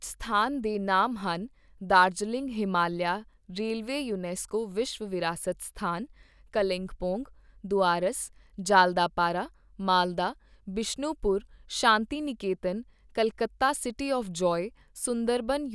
ਸਥਾਨ ਦੇ ਨਾਮ ਹਨ ਦਾਰਜੀਲਿੰਗ ਹਿਮਾਲਿਆ ਰੇਲਵੇ ਯੂਨੈਸਕੋ ਵਿਸ਼ਵ ਵਿਰਾਸਤ ਸਥਾਨ, ਕਲਿੰਪੋਂਗ, ਦੁਆਰਸ, ਜਾਲਦਾਪਾਰਾ, ਮਾਲਦਾ, ਬਿਸ਼ਣੁਪੁਰ, ਸ਼ਾਂਤੀ ਨਿਕੇਤਨ, ਕੱਲਕੱਤਾ ਸਿਟੀ ਆਫ਼ ਜਾਯ, ਸੁੰਦਰਬਨ